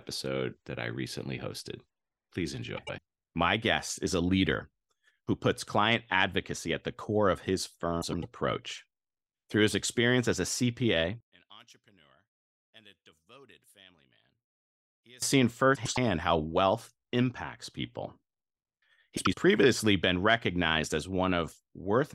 episode that I recently hosted. Please enjoy. My guest is a leader who puts client advocacy at the core of his firm's approach. Through his experience as a CPA, an entrepreneur, and a devoted family man, he has seen firsthand how wealth impacts people. He's previously been recognized as one of Worth